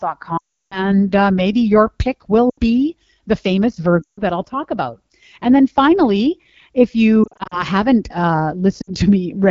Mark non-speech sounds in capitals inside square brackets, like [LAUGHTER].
gmail.com. And uh, maybe your pick will be the famous Virgo that I'll talk about. And then finally, if you uh, haven't uh, listened to me [LAUGHS]